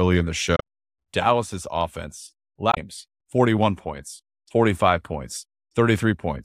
earlier in the show. Dallas's offense, last games, 41 points, 45 points, 33 points,